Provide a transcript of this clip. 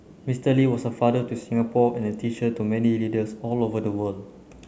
Mister Lee was a father to Singapore and a teacher to many leaders all over the world